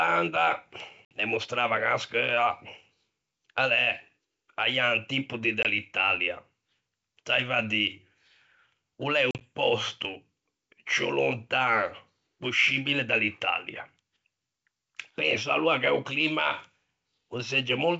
Zelanda, ne mostravan à scheua, a l'é a-i antipodi de l'Italia, saiva à dî, o l'é o pòsto ciù lontan poscibile da l'Italia. Penso aloa che o climma o segge molto